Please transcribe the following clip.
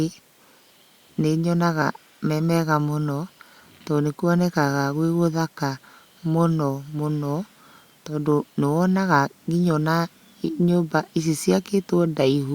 nĩnyonaga me mega mũno, tondũ nĩkuonekaga gwĩ gũthaka mũno mũno, tondũ nĩwonaga kinya ona nyũmba ici ciakĩtũo ndaihu.